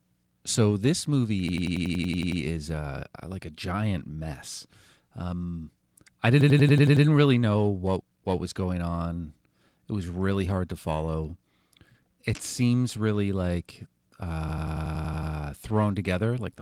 So this movie is uh, like a giant mess. Um, I didn't really know what what was going on. It was really hard to follow. It seems really like uh, thrown together. Like the